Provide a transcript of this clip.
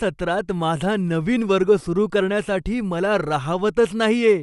सत्रात माझा नवीन वर्ग सुरू करण्यासाठी मला राहावतच नाहीये!